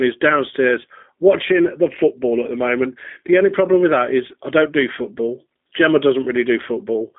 he's downstairs watching the football at the moment. The only problem with that is I don't do football. Gemma doesn't really do football.